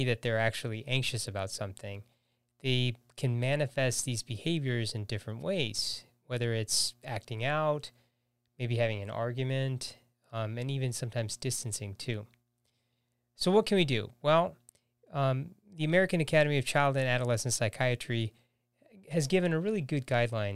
that they're actually anxious about something. They can manifest these behaviors in different ways, whether it's acting out, maybe having an argument, um, and even sometimes distancing too. So, what can we do? Well, um, the American Academy of Child and Adolescent Psychiatry has given a really good guidelines